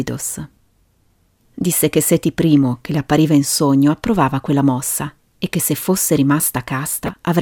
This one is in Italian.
Abydos. Disse che Seti I, che le appariva in sogno, approvava quella mossa e che se fosse rimasta casta avrebbe